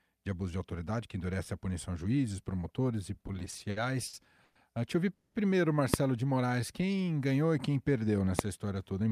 de abuso de autoridade que endurece a punição a juízes, promotores e policiais. Deixa ah, te ouvir primeiro, Marcelo de Moraes, quem ganhou e quem perdeu nessa história toda, hein,